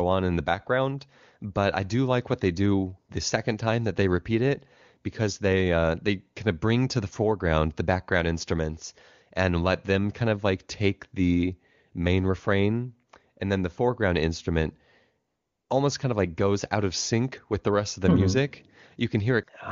on in the background. But I do like what they do the second time that they repeat it because they uh, they kind of bring to the foreground the background instruments and let them kind of like take the main refrain and then the foreground instrument almost kind of like goes out of sync with the rest of the mm-hmm. music you can hear it.